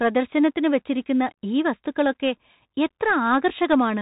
പ്രദർശനത്തിനു വച്ചിരിക്കുന്ന ഈ വസ്തുക്കളൊക്കെ എത്ര ആകർഷകമാണ്!